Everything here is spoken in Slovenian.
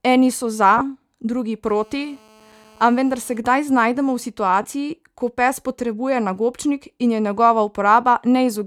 Eni so za, drugi proti, a vendar se kdaj znajdemo v situaciji, ko pes potrebuje nagobčnik in je njegova uporaba